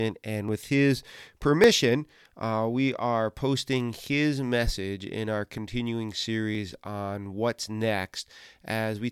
and with his permission, uh, we are posting his message in our continuing series on what's next as we